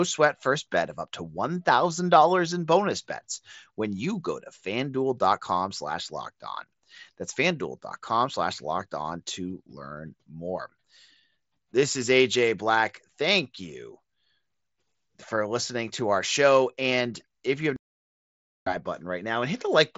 sweat first bet of up to one thousand dollars in bonus bets when you go to FanDuel.com/slash locked on. That's FanDuel.com/slash locked on to learn more. This is AJ Black. Thank you for listening to our show. And if you have subscribe button right now and hit the like